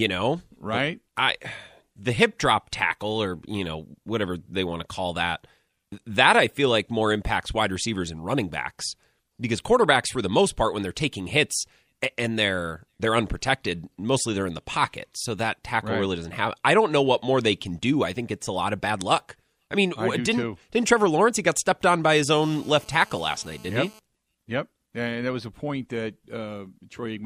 You know, right? I the hip drop tackle or you know whatever they want to call that that I feel like more impacts wide receivers and running backs because quarterbacks for the most part when they're taking hits and they're they're unprotected mostly they're in the pocket so that tackle right. really doesn't have I don't know what more they can do I think it's a lot of bad luck I mean I didn't too. didn't Trevor Lawrence he got stepped on by his own left tackle last night didn't yep. he Yep and that was a point that uh, Troy